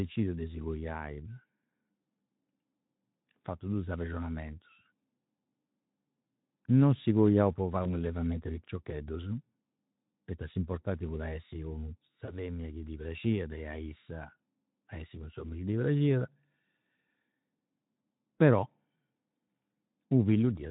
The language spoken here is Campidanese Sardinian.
decidiu de si coiai eus fatu dus arrexionamentus, non si coiaus po fai u'allevamentu de piciocheddus, poita s'importanti fuat a essi cun sa femina chi ddi praxiat e a issa a essi cun s'omini chi ddi praxiat però u' fillu dd'eus